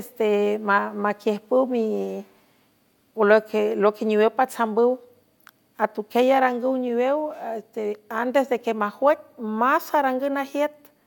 imüchesemaquiüjpüw loquie niwew patsambüw atuquiey arangüw niwew antes de que majwüc más arangüw najiüt